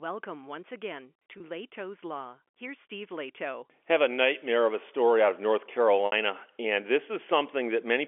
Welcome once again to Lehto's Law. Here's Steve Lehto. Have a nightmare of a story out of North Carolina, and this is something that many